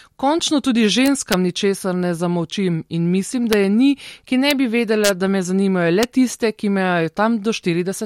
Končno tudi ženskam ničesar ne zamolčim in mislim, da je ni, ki ne bi vedela, da me zanimajo le tiste, ki imajo tam do štirideset